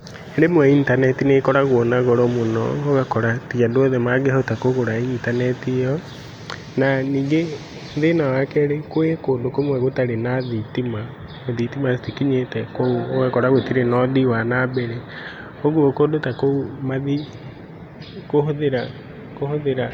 Rĩmwe intanenti nĩĩkoragwo nagoro mũno, nogakora, tiandũ othe mangĩhota kũgũra intanenti ĩo, na nyingĩ, thĩna wa kerĩ gwĩ kũndũ kũmwe gũtarĩ na thitima. Thitima itikinyĩte kũu ũgakora gũtirĩ na ũthii wa na mbere. ũguo kũndũ takũu mathi, kũhũthĩra kũhũthĩra